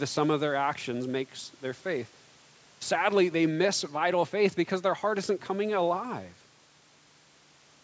the sum of their actions makes their faith. Sadly, they miss vital faith because their heart isn't coming alive.